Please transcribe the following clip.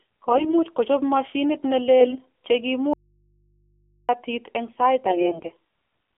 Koimuch kochop moshinit neleel chekimuch shatit eng sait agenge.